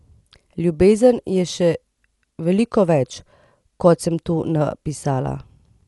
Ljubezen je še veliko več, kot sem tu napisala.